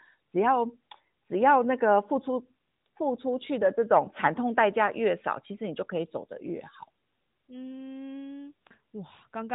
只要只要那个付出付出去的这种惨痛代价越少，其实你就可以走得越好。嗯。哇，刚